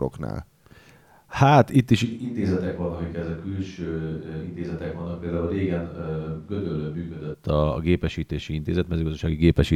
traktoroknál? Hát itt is intézetek vannak, akik ezek külső intézetek vannak. Például régen Gödöllön működött a, a gépesítési intézet, mezőgazdasági gépesítési